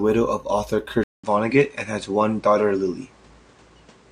widow of author Kurt Vonnegut and has one daughter, Lily.